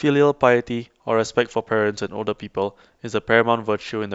filial piety or respect for parents and older people is A paramount virtue in the